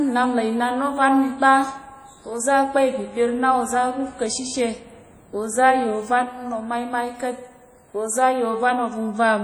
nnap nlà inan ôvan mi kpa, oza̱ á kpan ipipir na oza̱ á rup ka̱ shishe, oza̱ á yà ovan omaimai ka̱t, oza̱ á yà ovan ovəng va